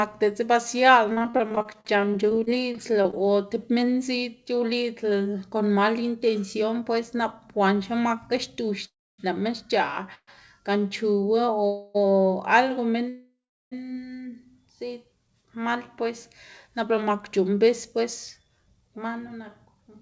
mak diꞌltsa ba sialá, nap lëꞌ mak c̲h̲an c̲h̲ow lidzlá o tib minn ziꞌd c̲h̲ow lidzlá kon mal intención pues nap wanxe makga xdux, lëꞌma xc̲h̲aꞌ gan chuga algo minn ziꞌd mal pues, nap lëꞌ mak c̲h̲uꞌnn bis pues, manu nak